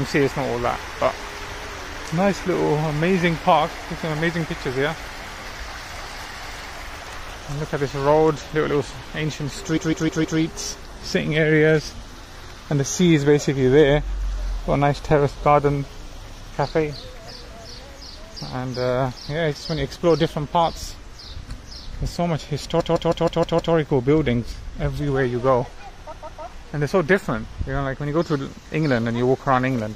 see. It's not all that, but nice little amazing park. some amazing pictures here. And look at this road, little, little ancient streets, sitting areas, and the sea is basically there. Got a nice terrace garden, cafe, and uh, yeah, just want to explore different parts. There's so much historical buildings everywhere you go and they're so different. You know, like when you go to England and you walk around England,